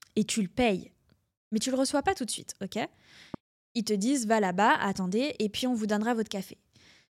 et tu le payes. Mais tu le reçois pas tout de suite, ok Ils te disent, va là-bas, attendez, et puis on vous donnera votre café.